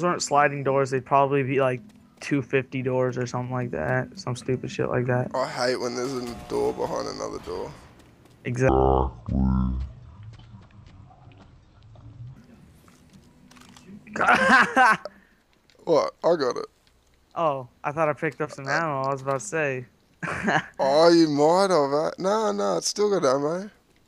weren't sliding doors, they'd probably be like 250 doors or something like that. Some stupid shit like that. I hate when there's a door behind another door. Exactly. what? I got it. Oh, I thought I picked up some uh, ammo. I was about to say. oh, you might have. No, eh? no, it's still got ammo.